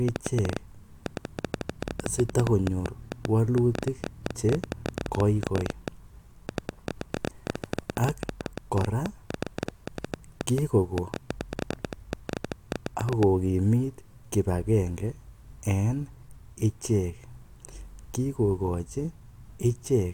akichek asitokonyor wolutik chekoikoi ak kora kikokoo akokimit kipagenge en ichek kikokochi ichek